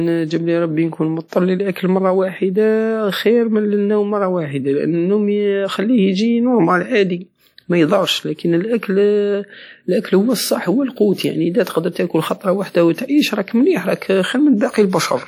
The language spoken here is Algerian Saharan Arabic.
جابلي ربي نكون مضطر للاكل مرة واحدة خير من النوم مرة واحد لان النوم خليه يجي نورمال عادي ميضرش لكن الاكل هو الصح هو القوت يعني ادا تقدر تاكل خطرى وحدى وتعيش راك مليح راك خير من باقي البشر